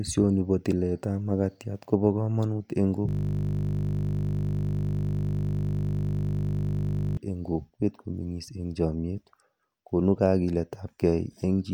Boisioni bo tiletab makatiat Kobo kamanut eng kokwet eng kokwet komengis eng chomnyet, konu kakiletabgei eng